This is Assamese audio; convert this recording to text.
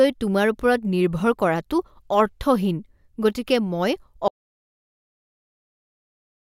তোমাৰ ওপৰত নিৰ্ভৰ কৰাটো অৰ্থহীন, গতিকে মই